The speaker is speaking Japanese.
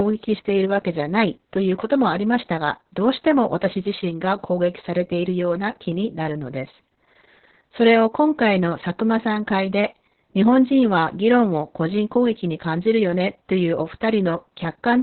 撃しているわけじゃないということもありましたが、どうしても私自身が攻撃されているような気になるのです。それを今回の佐久間さん会で、日本人は議論を個人攻撃に感じるよねというお二人の客観